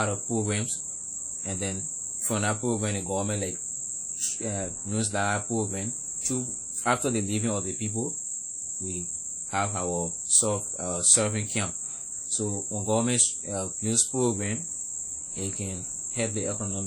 a program and then from la program ley government like use la program through after ley leaving of ley people we have our sur- surfing camp so when government use program a can help ley economy